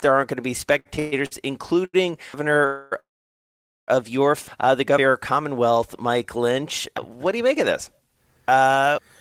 there aren't going to be spectators, including uh, the governor of your fair Commonwealth, Mike Lynch. Uh, what do you make of this?